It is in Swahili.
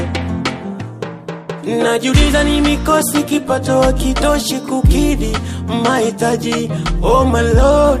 Najiuliza ni mikosi kipato wakitoshi kukidhi mahitaji oh my lord,